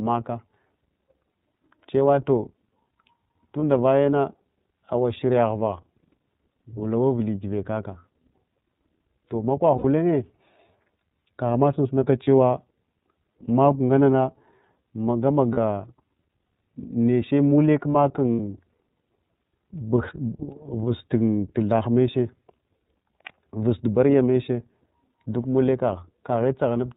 yaghumaka cewa toh owndavayena awashiryava vulawa davayena awashiryava vulawa vulet give kaka toh makwah ngulengye kalima sunsunaka cewa maku ngannana magamaga niche mulek mak guvus gthagmeche guvus bariya meche dukmulekah kaghe tsahanufta